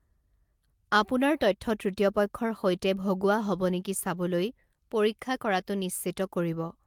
আপোনাৰ তথ্য তৃতীয় পক্ষৰ সৈতে ভগোৱা হ'ব নেকি চাবলৈ পৰীক্ষা কৰাটো নিশ্চিত কৰিব।